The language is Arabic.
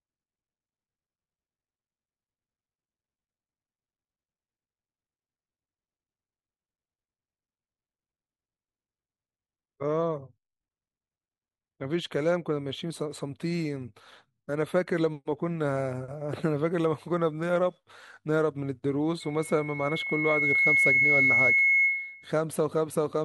اه مفيش كلام كنا ماشيين ص- صامتين انا فاكر لما كنا انا فاكر لما كنا بنهرب نهرب من الدروس ومثلا ما معناش كل واحد غير خمسة جنيه ولا حاجة خمسة وخمسة وخمسة